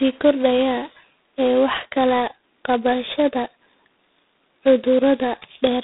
sii kordhaya ee wax ka qabashada cudurada dhirta.